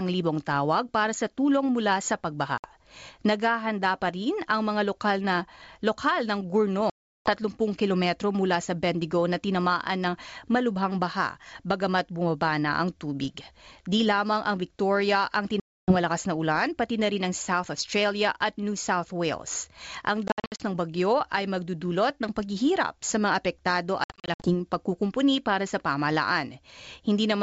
libong tawag para sa tulong mula sa pagbaha. Naghahanda pa rin ang mga lokal na lokal ng Gurnong, 30 kilometro mula sa Bendigo na tinamaan ng malubhang baha, bagamat bumaba na ang tubig. Di lamang ang Victoria ang tinamaan malakas na ulan, pati na rin ang South Australia at New South Wales. Ang danyos ng bagyo ay magdudulot ng paghihirap sa mga apektado at malaking pagkukumpuni para sa pamalaan. Hindi naman